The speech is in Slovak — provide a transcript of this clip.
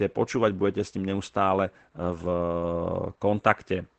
počúvať, budete s ním neustále e, v kontakte.